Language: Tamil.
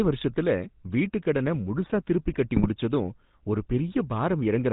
வருஷத்துல வீட்டுக்கடன முழுசா திருப்பி கட்டி முடிச்சதும் ஒரு பெரிய பாரம் இறங்குன